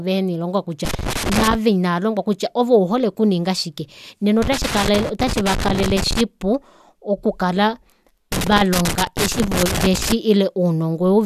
vehena oilonga ava inaalongwa vapulwe kutya ove ouhole okuninga shike nena ota shikalele otashivakalele shipu oku kala valonga eshi voo veshi ile ounongo ou